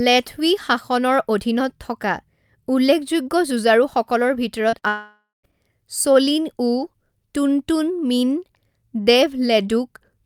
লেথৱি শাসনৰ অধীনত থকা উল্লেখযোগ্য যুঁজাৰুসকলৰ ভিতৰত ছ' Lin Oo, Tun Tun Min, Dave Leduc,